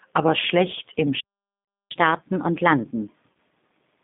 aber schlecht im Starten und Landen.